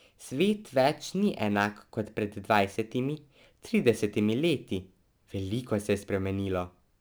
Svet več ni enak kot pred dvajsetimi, tridesetimi leti, veliko se je spremenilo.